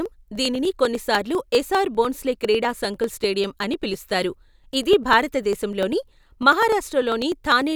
దీనిని కొన్నిసార్లు ఎసార్ భోంస్లే క్రీడా సంకుల్ స్టేడియం అని పిలుస్తారు, ఇది భారతదేశంలోని మహారాష్ట్రలోని థానేలో